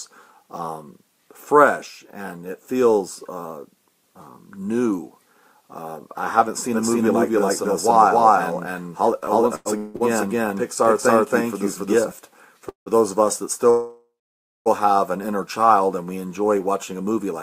um, fresh and it feels uh, um, new. Uh, I haven't seen a movie like this in a while, and uh, once again, Pixar, thank you for this gift for those of us that still have an inner child and we enjoy watching a movie like